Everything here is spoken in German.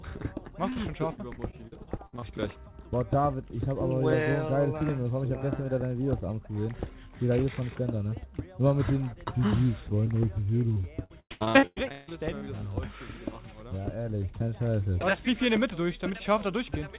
Machst du schon scharf? übermotiviert. Mach ich gleich. Boah, David, ich hab aber well, wieder so ein geiles Feeling bekommen. Ich hab gestern wieder deine Videos abends gesehen. Die da ist von Ständer, ne? Immer mit den GG, 92 Euro. Ah, er kriegt mich ständig. wieder so machen, oder? Ja, ehrlich, keine Scheiße. Aber das Brief hier in der Mitte durch, damit die Schafe da durchgehen.